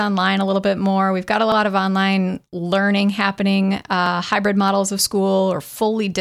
online a little bit more. We've got a lot of online learning happening, uh, hybrid models of school or fully